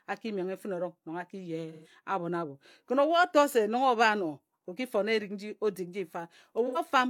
a ki menghe fǝne erong nong a ki yee abhon abho kǝn ebhu o to se nong o bha ano o ki fon erik nji o dik nji mfa ebhu ofam